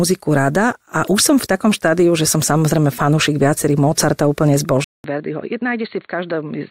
muziku rada a už som v takom štádiu, že som samozrejme fanúšik viacerých Mozarta, úplne zbožňujem Verdiho. Nájdeš si v každom z